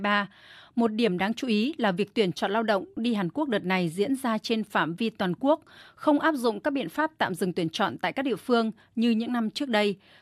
Một điểm đáng chú ý là việc tuyển chọn lao động đi Hàn Quốc đợt này diễn ra trên phạm vi toàn quốc, không áp dụng các biện pháp tạm dừng tuyển chọn tại các địa phương như những năm trước đây,